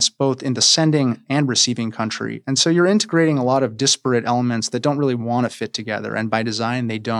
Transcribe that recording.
both in the sending and receiving country. And so you're integrating a lot of disparate elements that don't really want to fit together and by design they don't.